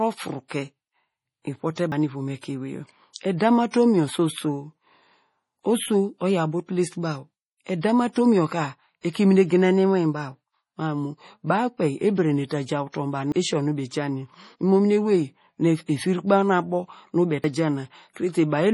ofuruke i ivuwo te baw nu ivom ekein ewey yor, edam atom yor sosow, oso ayaw ubo otule se baw, edam atom yor ka okinune genene inwin baw mam mu baw kpe ebinene ta ja utor banu ejo, yor imomini ewey nu efir ku baw nu abo nu baw eta ja na krese baw